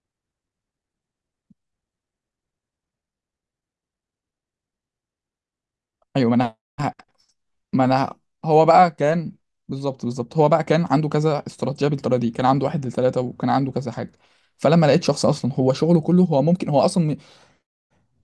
ايوه ما انا ما انا هو بقى كان بالظبط بالظبط هو بقى كان عنده كذا استراتيجية بالطريقة دي كان عنده واحد لثلاثة وكان عنده كذا حاجة فلما لقيت شخص اصلا هو شغله كله هو ممكن هو اصلا